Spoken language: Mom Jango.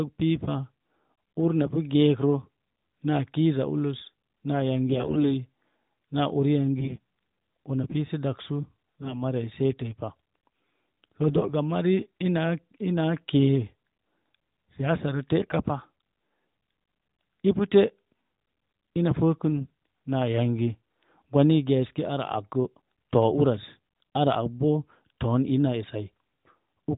pipa urnapu geekrə naa kiiza ulləs naa yangi yna daksu naa mariya i seetəi pa do'gamari ina kee siyasa rə te'kapa ipu ina fəku naa yangi gwaniyi i geeski ara ak gə too uras ara ak bo too toon ina essai